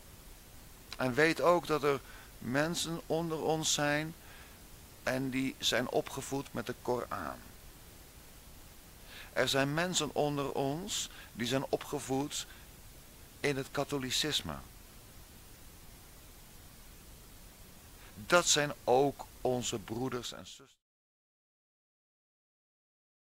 En weet ook dat er mensen onder ons zijn en die zijn opgevoed met de Koran. Er zijn mensen onder ons die zijn opgevoed in het katholicisme. Dat zijn ook onze broeders en zusters.